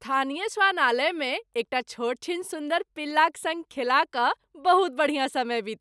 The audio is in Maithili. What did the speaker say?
स्थानीय श्वानालयमे एकटा छोटछीन सुन्दर पिल्लाक सङ्ग खेला कऽ बहुत बढ़िया समय